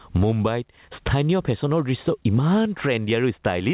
মুম্বাইত স্থানীয় ফেশ্বনৰ দৃশ্য ইমান ট্ৰেণ্ডি আৰু ষ্টাইলিছ।